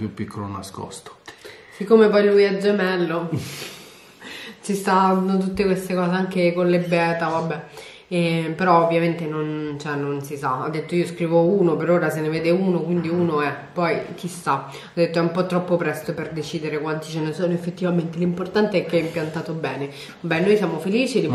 più piccolo nascosto. Siccome poi lui è gemello, ci stanno tutte queste cose anche con le beta, vabbè eh, però ovviamente non, cioè, non, si sa. Ha detto io scrivo uno, per ora se ne vede uno, quindi uno è, poi chissà. Ha detto è un po' troppo presto per decidere quanti ce ne sono effettivamente, l'importante è che è impiantato bene. Beh, noi siamo felici,